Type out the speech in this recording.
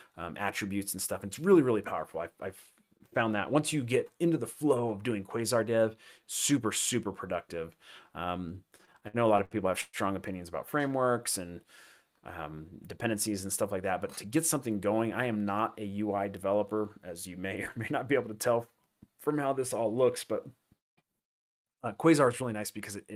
um, attributes and stuff. And it's really, really powerful. I, I've found that once you get into the flow of doing Quasar Dev, super, super productive. Um, I know a lot of people have strong opinions about frameworks and um, dependencies and stuff like that. But to get something going, I am not a UI developer, as you may or may not be able to tell from how this all looks. But uh, Quasar is really nice because it,